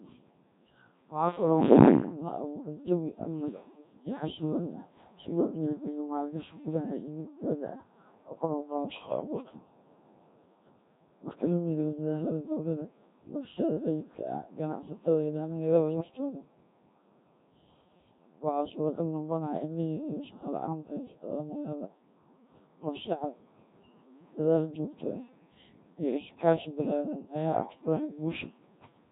Waxaa kaloo muhiim ah in la abuuro jawi amni iyo xasillooni ah si loo dhiirrigeliyo maalgashi gudaha iyo mid dibadda ah oo kor u qaada shaqo-abuurka. Marka la mideeyo dadaallada dowladda, bulshada rayidka ah, ganacsatada, iyo dhalinyarada laftooda, waxaa suuragal noqonaya in la yareeyo shaqo la’aanta haysata dhalinyarada. Qorshe cad, dadaal joogto ah iyo is-kaashi ballaaran ayaa ah furaha guusha.